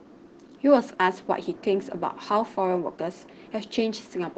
he was asked what he thinks about how foreign workers have changed Singapore's